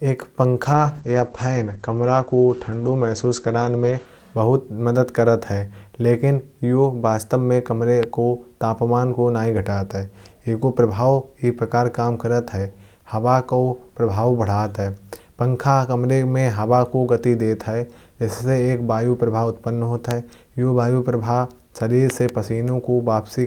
एक पंखा या फ़ैन कमरे को ठंडा महसूस करने में बहुत मदद करता है। लेकिन यह वास्तव में कमरे के तापमान को घटाता नहीं है। यह इस प्रक्रिया के माध्यम से काम करता है। कि हवा को प्रभावित करता है और उसकी गति बढ़ाता है। पंखा कमरे में हवा को तेजी से घुमाता है। जिससे एक वायू प्रभाव उत्पन्न होता है। यह वायू प्रभाव शरीर से पसीने को इवापोरेट